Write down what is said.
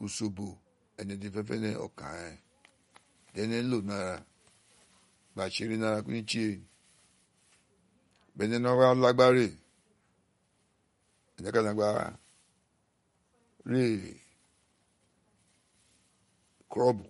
usobo ene dide fenefene okan ren di ene lo ni ara gba tse ere ni ara ku tie bi ene no laa gba re a ka no gba re club bi